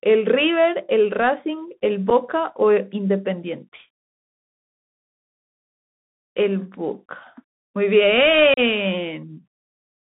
¿El River, el Racing, el Boca o el Independiente? El Boca. Muy bien.